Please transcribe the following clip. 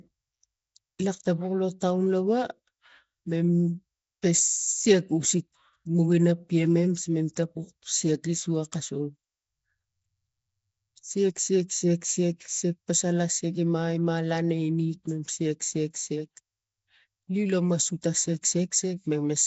lak tapuk lo taun lava mem siak gi suak kaseng siak siak siak siak siak pasal las sege mai lana eni mam siak siak siak mem